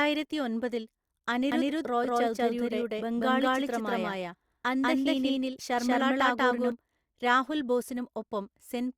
രണ്ടായിരത്തിഒൻപതിൽ അനിരുദ്ധ് റോയ് ചൗധരിയുടെ ബംഗാളി ചിത്രമായ അന്തഹീനിൽ ശർമിള ടാഗോറിനും രാഹുൽ ബോസിനും ഒപ്പം സെൻ